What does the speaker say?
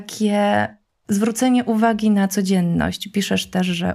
Takie zwrócenie uwagi na codzienność. Piszesz też, że